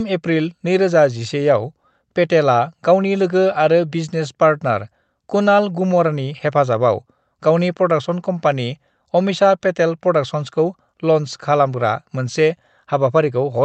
April 2011 आव, पेटेलआ गावनि लोगो आरो बिजनेस पार्टनार कुणाल गूमरनि हेफाजाबाव गावनि प्र'डाक्शन कम्पानि, अमीषा पेटेल प्र'डाक्शन्सखौ ल'न्च खालामग्रा मोनसे हाबाफारिखौ